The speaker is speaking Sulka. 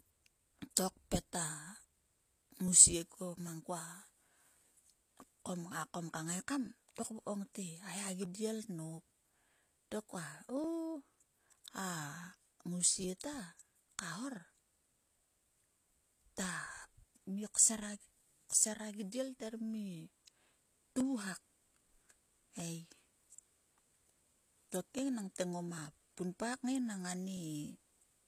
To kpet a ngousie kuon mang kua va kom ka ka ngaekam to kvokom te ai a gidel tnop to kua o! A ngousie ta ka hor ta kser a gidiel ther mi tu hak ei. Tokhe ngoma punpa kngai nangani.